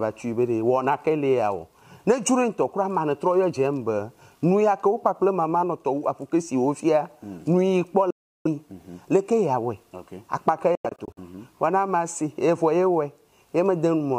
ava tui be ɖe wɔna ke le ya o ne dzure ntɔ kura ma ne trɔ yɔ dzem be nu ya ke wo kpakple mama nɔtɔ aƒuke si wofia hmm. nu yi kpɔ mee mhm. leke ya wɔe ke ya to mhm. wɔna ma si evɔ ye wɔe ye me de numɔa